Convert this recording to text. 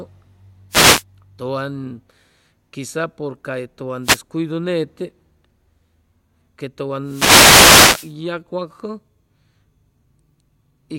tʉwan quiza por ca tʉwn descuidu nete que tʉwan yugwinwacʉ y